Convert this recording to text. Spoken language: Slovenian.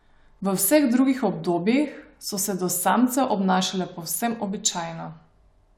V vseh drugih obdobjih so se do samcev obnašale povsem običajno.